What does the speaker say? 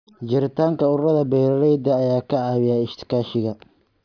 Jiritaanka ururada beeralayda ayaa ka caawiya iskaashiga.